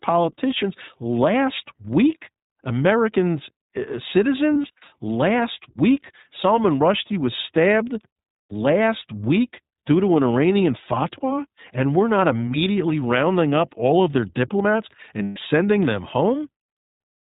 politicians last week. Americans, uh, citizens, last week. Salman Rushdie was stabbed last week due to an Iranian fatwa, and we're not immediately rounding up all of their diplomats and sending them home?